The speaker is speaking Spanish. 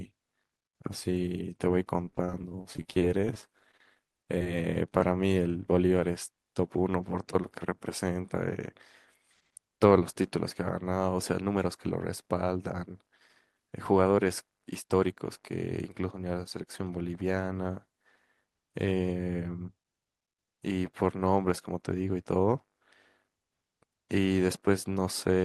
así te voy contando si quieres. Eh, para mí el Bolívar es top uno por todo lo que representa. eh, todos los títulos que ha ganado, o sea, números que lo respaldan, eh, jugadores históricos que incluso unió a la selección boliviana, eh, y por nombres, como te digo, y todo. Y después no sé